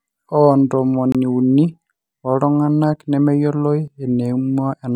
ooh ntomoni uni oo ltunganak nemeyioloi eneimua ena